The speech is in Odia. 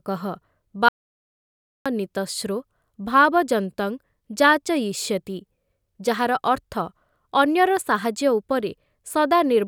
ନୀତଶ୍ରୋ, ଭାବଯନ୍ତଂ ଯାଚୟିଷ୍ୟତି।" ଯାହାର ଅର୍ଥ ଅନ୍ୟର ସାହାଯ୍ୟ ଉପରେ ସଦା